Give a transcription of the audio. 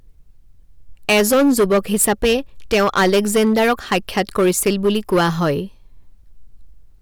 এজন যুৱক হিচাপে তেওঁ আলেকজেণ্ডাৰক সাক্ষাৎ কৰিছিল বুলি কোৱা হয়।